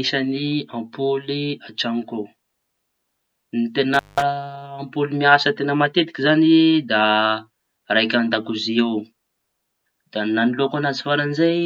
isañy ampoly an-trañoko ao. Ny teña ampola miasa teña matetiky zañy da raiky an-dakozia ao. Da ny nañoloako añazy farañy zay